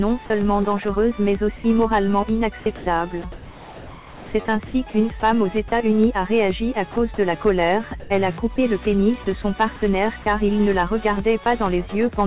non seulement dangereuse mais aussi moralement inacceptable. C'est ainsi qu'une femme aux États-Unis a réagi à cause de la colère, elle a coupé le pénis de son partenaire car il ne la regardait pas dans les yeux pendant